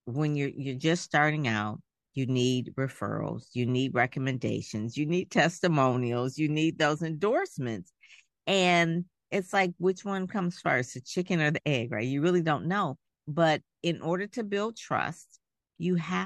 when you're you're just starting out you need referrals, you need recommendations, you need testimonials, you need those endorsements. And it's like, which one comes first, the chicken or the egg, right? You really don't know. But in order to build trust, you have